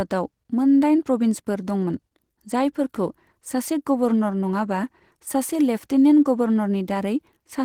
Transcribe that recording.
भारतआव मोन दाइन प्रभिन्सफोर दंमोन, जायफोरखौ सासे गबर्नर नङाबा सासे लेफ्टिनेन्ट गबर्नरनि दारै